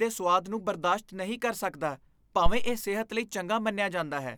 ਦੇ ਸੁਆਦ ਨੂੰ ਬਰਦਾਸ਼ਤ ਨਹੀਂ ਕਰ ਸਕਦਾ ਭਾਵੇਂ ਇਹ ਸਿਹਤ ਲਈ ਚੰਗਾ ਮੰਨਿਆ ਜਾਂਦਾ ਹੈ।